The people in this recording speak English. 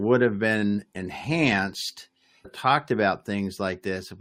would have been enhanced have talked about things like this, if